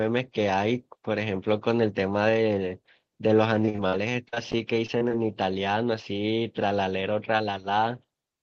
memes que hay, por ejemplo, con el tema de, de los animales, esto así que dicen en italiano, así, tralalero, tralalá.